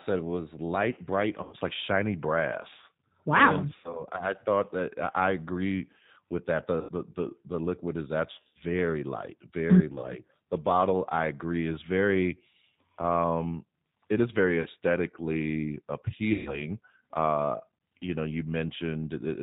said it was light, bright, almost like shiny brass. Wow. And so I thought that I agree with that. The the, the liquid is actually is very light, very mm-hmm. light. The bottle, I agree, is very um it is very aesthetically appealing. Uh you know, you mentioned uh,